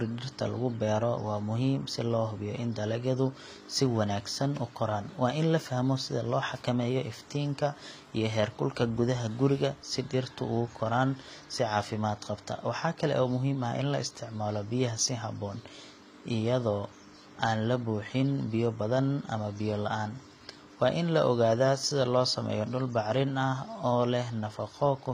dhirta lagu beero waa muhiim si loo hubiyo in dalagyadu si wanaagsan u koraan. Waa in la fahmo sida loo xakameeyo iftiinka iyo heerkulka gudaha guriga si dhirtu ugu koraan si caafimaad qabta. Waxaa kale oo muhiim ah in la isticmaalo biyo si habboon, iyadoo aan la buuxin biyo badan ama biyo la'aan. Waa in la ogaadaa sida loo sameeyo dhul bacrin ah oo leh nafaqo ku